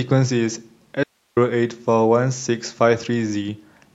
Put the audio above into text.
sequence is S zero eight four one six five three Z